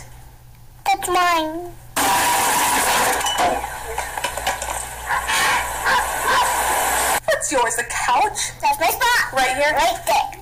That's mine. What's yours? The couch? That's my spot. Right here? Right there.